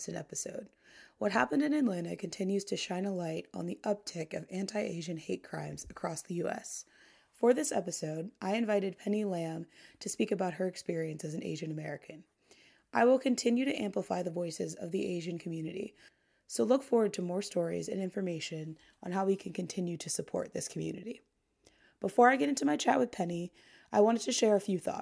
an episode. What happened in Atlanta continues to shine a light on the uptick of anti Asian hate crimes across the U.S. For this episode, I invited Penny Lamb to speak about her experience as an Asian American. I will continue to amplify the voices of the Asian community so look forward to more stories and information on how we can continue to support this community. Before I get into my chat with Penny, I wanted to share a few